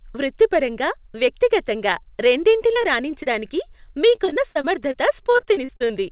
వృత్తిపరంగా, వ్యక్తిగతంగా రెండిటిలో రాణించటానికి మీకున్న సమర్ధత స్ఫూర్తినిస్తుంది.